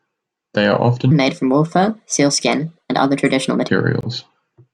They are often made from wolf fur, sealskin and other traditional materials.